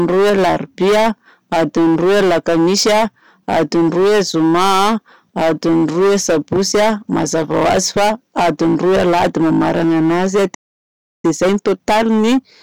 roa alarobia adiny roa alakamisy adiny roa zoma adiny roa sabotsy mazava ho azy adiny roa alahady dia izay totaliny